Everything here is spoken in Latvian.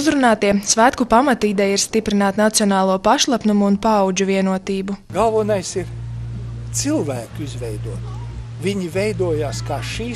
uzrunātie, svētku pamatīdeja ir stiprināt nacionālo pašlepnumu un paudžu vienotību. Galvenais ir cilvēku izveidot. Viņi veidojās kā šīs